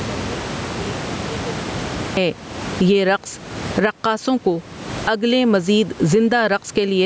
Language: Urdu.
ہے یہ رقص رقاصوں کو اگلے مزید زندہ رقص کے لیے